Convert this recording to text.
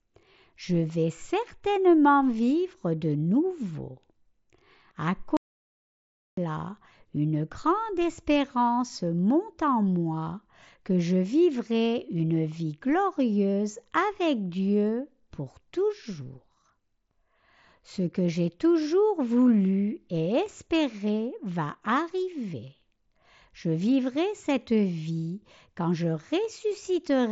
Je vais certainement vivre de nouveau. À cause cela, une grande espérance monte en moi que je vivrai une vie glorieuse avec Dieu pour toujours. Ce que j'ai toujours voulu et espéré va arriver. Je vivrai cette vie quand je ressusciterai